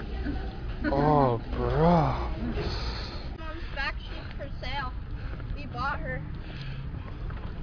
oh, bro. Mom's back sheet for sale. We bought her.